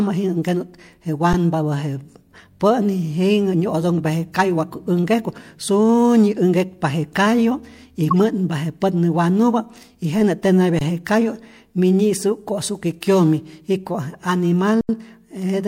jinhä't nkenu je wanpapä je pä'ni jinhä nyä'otonhpa je kayu wa'ku änhkejku, suuunyi änhkekpa je kayu' y mä'npa je pät nä wanupä y jenä tenapya je kayu' mi nyisu'k ko' su'ki kyomij jiko' animal